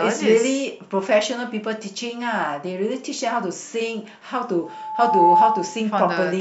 it's really professional people teaching ah they really teach you how to sing how to how to how to sing properly